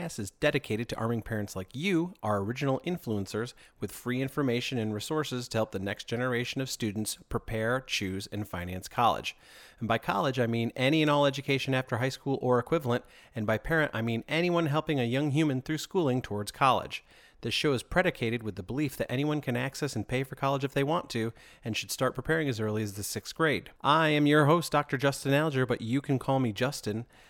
is dedicated to arming parents like you, our original influencers, with free information and resources to help the next generation of students prepare, choose, and finance college. And by college, I mean any and all education after high school or equivalent, and by parent, I mean anyone helping a young human through schooling towards college. This show is predicated with the belief that anyone can access and pay for college if they want to and should start preparing as early as the sixth grade. I am your host, Dr. Justin Alger, but you can call me Justin.